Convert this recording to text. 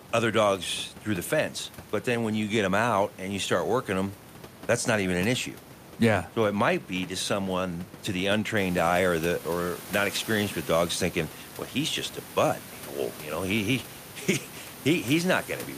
other dogs through the fence. But then when you get them out and you start working them, that's not even an issue. Yeah. So it might be to someone to the untrained eye or the or not experienced with dogs thinking, well, he's just a butt. Well, you know, he he he, he he's not going to be